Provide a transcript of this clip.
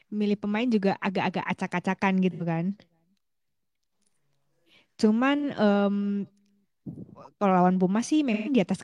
milih pemain juga agak-agak acak-acakan gitu kan. Cuman um, kalau lawan Puma sih memang di atas